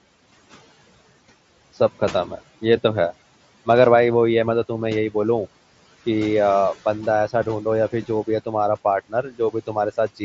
सब खत्म है ये तो है मगर भाई वही है मैं तो तुम्हें यही बोलूं कि आ, बंदा ऐसा ढूंढो या फिर जो भी है तुम्हारा पार्टनर जो भी तुम्हारे साथ